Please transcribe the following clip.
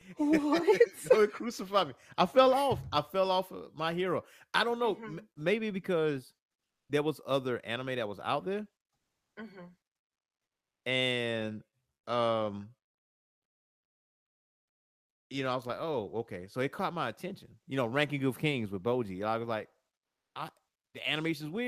what? so crucified me. I fell off. I fell off of my hero. I don't know. Mm-hmm. M- maybe because there was other anime that was out there, mm-hmm. and um, you know, I was like, oh, okay. So it caught my attention. You know, Ranking of Kings with Bojji. I was like, I the animation's weird,